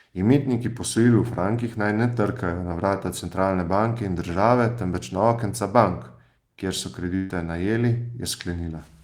Imetniki posojil v frankih naj ne trkajo na vrata centralne banke in države, temveč na okenca bank, kjer so kredite najeli, je sklenila.